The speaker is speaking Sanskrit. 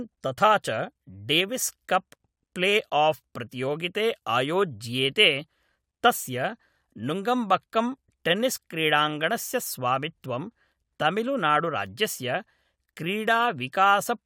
तथा च डेविस् कप् प्ले आफ् प्रतियोगिते आयोज्येते तस्य नुङ्गम्बक्कम् टेनिस् क्रीडाङ्गणस्य स्वामित्वं तमिळुनाडुराज्यस्य क्रीडाविकासप्राधिकरणस्य